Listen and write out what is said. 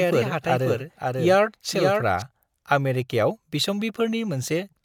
हाथायफोर आरो यार्ड सेलफ्रा आमेरिकायाव बिसम्बिफोरनि मोनसे